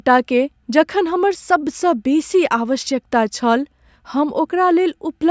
बेटाकेँ जखन हमर सबसँ बेसी आवश्यकता छल, हम ओकरा लेल